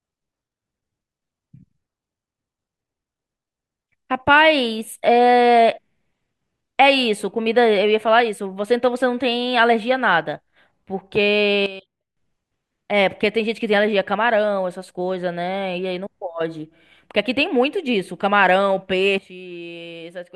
Rapaz, é, é isso, comida, eu ia falar isso. Você então você não tem alergia a nada. Porque é, porque tem gente que tem alergia a camarão, essas coisas, né? E aí não pode. Porque aqui tem muito disso, camarão, peixe, essas